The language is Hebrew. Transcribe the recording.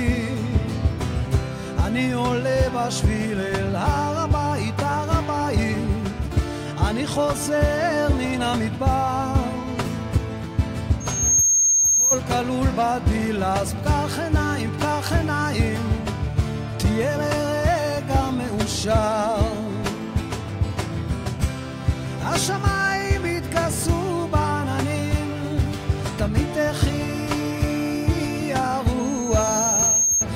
אני עולה בשביל אל הר הבית, הר הבית, אני חוזר מן המדבר. הכל כלול בדיל, אז פקח עיניים, פקח עיניים, תהיה לרגע מאושר. השמיים יתכסו בעננים, תמיד תחי הרוח.